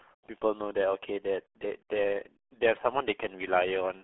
people know that okay that uh they have someone they can reliant on